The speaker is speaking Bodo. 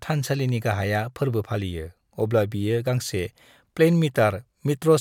थानसालिनि गाहाया फोर्बो फालियो, अब्ला बियो गांसे प्लेइन मिटार (मित्र